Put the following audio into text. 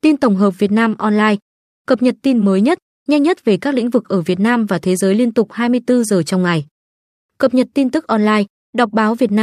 tin tổng hợp Việt Nam Online, cập nhật tin mới nhất, nhanh nhất về các lĩnh vực ở Việt Nam và thế giới liên tục 24 giờ trong ngày. Cập nhật tin tức online, đọc báo Việt